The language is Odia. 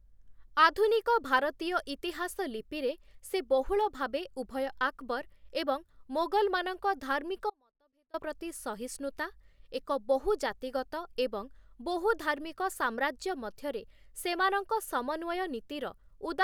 ଆଧୁନିକ ଭାରତୀୟ ଇତିହାସ ଲିପିରେ ସେ ବହୁଳ ଭାବେ ଉଭୟ ଆକବର୍‌ ଏବଂ ମୋଗଲ୍‌ମାନଙ୍କ ଧାର୍ମିକ ପ୍ରତି ସହିଷ୍ଣୁତା, ଏକ ବହୁ-ଜାତିଗତ ଏବଂ ବହୁ-ଧାର୍ମିକ ସାମ୍ରାଜ୍ୟ ମଧ୍ୟରେ ସେମାନଙ୍କ ସମନ୍ୱୟ ନୀତିର